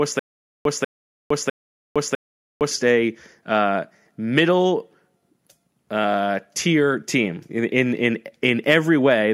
just a uh, middle uh, tier team in, in in in every way.